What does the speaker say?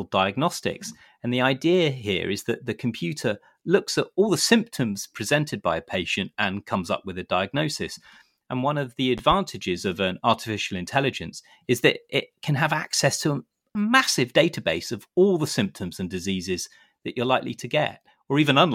diagnostics. And the idea here is that the computer looks at all the symptoms presented by a patient and comes up with a diagnosis. And one of the advantages of an artificial intelligence is that it can have access to a massive database of all the symptoms and diseases that you're likely to get, or even